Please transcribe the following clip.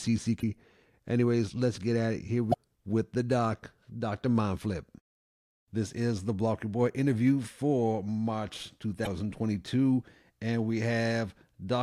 CC Anyways, let's get at it. Here we with the doc, Dr. Mindflip. This is the Blocky Boy interview for March 2022, and we have